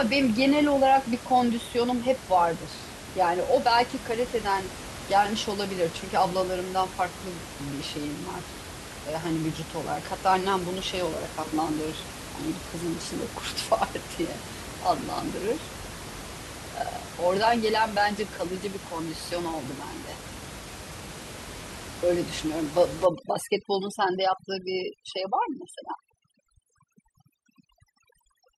benim genel olarak bir kondisyonum hep vardır. Yani o belki karateden gelmiş olabilir. Çünkü ablalarımdan farklı bir şeyim var. Ee, hani vücut olarak. Hatta annem bunu şey olarak adlandırır. Hani bu kızın içinde kurt var diye adlandırır. Oradan gelen bence kalıcı bir kondisyon oldu bende. Öyle düşünüyorum. Ba- ba- basketbolun sende yaptığı bir şey var mı mesela?